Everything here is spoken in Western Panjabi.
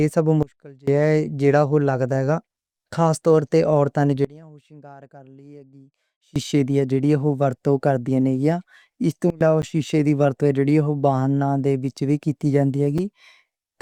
ایہ سب مشکل ہے جیہڑا اوہ لگدا ہے۔ خاص طور تے عورت نوں سنگار لئی جیہڑا سیسے دی وڈی ورتوں ہوندی ہے جدوں اوہ ورتدی ہے۔ اس توں علاوہ سیسے دی ورتوں جیہڑی اوہ بہناں دے وچ وی کیتی جا سکدی